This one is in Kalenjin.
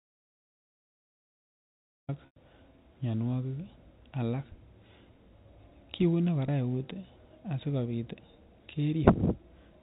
ak mionwokik alak. Kiune Koraa eut sikopit kerib